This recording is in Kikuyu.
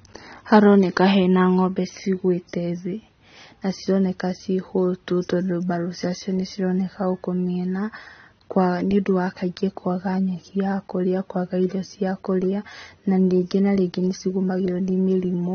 Haroneka hena ng'ombe cigũĩte thĩ, na cironeka ciĩ hotu, tondũ mbaru ciacio nĩ cironeka gũkũ mĩena, nĩũndũ wa kaingĩ kwaga nyeki ya kũrĩa, kwaga irio cia kũrĩa ,na rĩngĩ na rĩngĩ nĩ cigũmagĩrwo nĩ mĩrimũ,